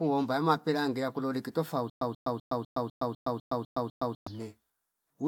mukuomba wema pelangea kulolike tofauti yafanane